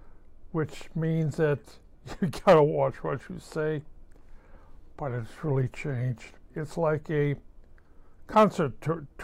which means that you gotta watch what you say, but it's really changed. It's like a concert tour,